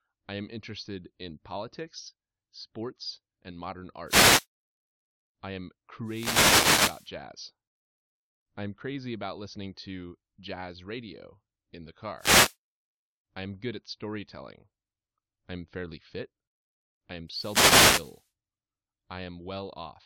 I am interested in politics, sports, and modern art. I am crazy about jazz. I'm crazy about listening to jazz radio in the car. I am good at storytelling. I am fairly fit. I am seldom ill. I am well off.